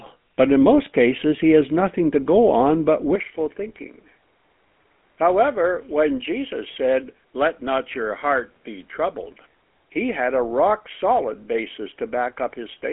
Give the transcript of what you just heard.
but in most cases, he has nothing to go on but wishful thinking. However, when Jesus said, Let not your heart be troubled, he had a rock solid basis to back up his